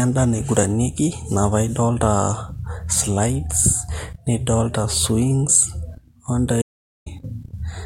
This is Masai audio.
enda naiguranieki ina paedolta slides nidolta swings ontairini